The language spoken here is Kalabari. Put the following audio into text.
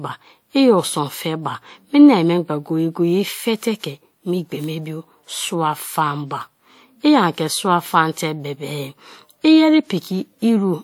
i o sun fe ba; mina-a memgba go-ye-go-ye-e i fe te ke me igbe me bio sua fan ba, i aneke sua fan te be be-e iyeri piki iru